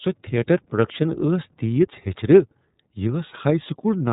سۄ theatre production ٲس تیٖژ ہیچھرٕ ۔ یہ ٲس ہایی سکول